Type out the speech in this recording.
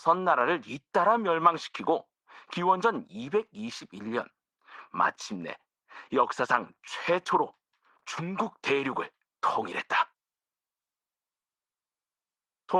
나라를 잇따라 멸망시키고 기원전 221년 마침내 역사상 최초로 중국 대륙을 통일했다.